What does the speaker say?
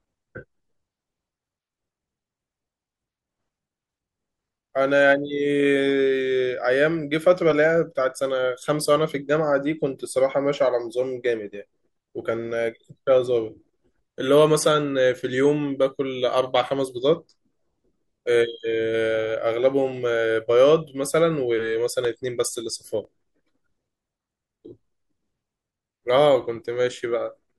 أنا يعني أيام جه فترة اللي هي بتاعت سنة خمسة وأنا في الجامعة دي كنت صراحة ماشي على نظام جامد يعني وكان جسمي فيها ظابط اللي هو مثلا في اليوم باكل أربع خمس بيضات آه، آه، أغلبهم آه، بياض مثلا ومثلا اتنين بس اللي صفار اه كنت ماشي بقى